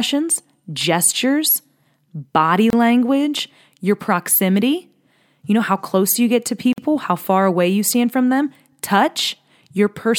expressions, gestures, body language, your proximity. You know, how close you get to people, how far away you stand from them, touch, your personal